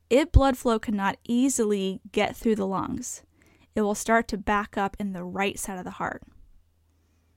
if blood flow cannot easily get through the lungs, it will start to back up in the right side of the heart.